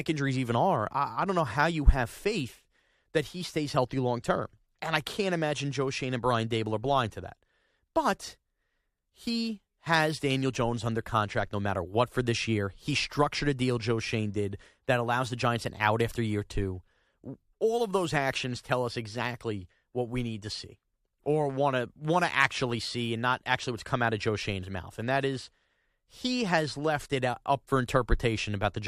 neck injuries even are? I, I don't know how you have faith that he stays healthy long term. And I can't imagine Joe Schoen and Brian Daboll are blind to that. But he has Daniel Jones under contract no matter what for this year. He structured a deal, Joe Schoen did, that allows the Giants an out after year two. All of those actions tell us exactly what we need to see or want to want to actually see and not actually what's come out of Joe Schoen's mouth. And that is he has left it up for interpretation about the